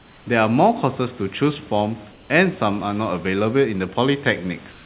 there are more courses to choose from and some are not available in the polytechnics